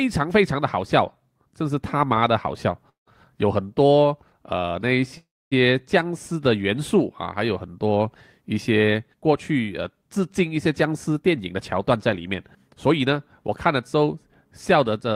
常非常的好笑，真是他妈的好笑，有很多呃那一些僵尸的元素啊，还有很多一些过去呃。致敬一些僵尸电影的桥段在里面，所以呢，我看了之后笑得这